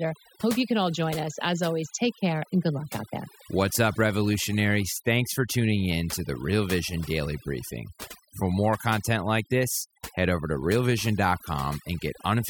Hope you can all join us. As always, take care and good luck out there. What's up, revolutionaries? Thanks for tuning in to the Real Vision Daily Briefing. For more content like this, head over to realvision.com and get